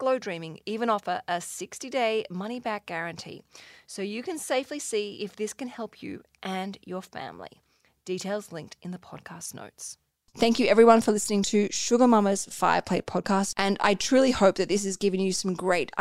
Glow Dreaming even offer a 60 day money back guarantee, so you can safely see if this can help you and your family. Details linked in the podcast notes. Thank you everyone for listening to Sugar Mama's Fireplay podcast. And I truly hope that this has given you some great